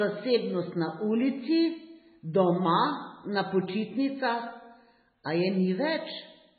zasebnost na ulici, doma, na počitnicah, a je ni več?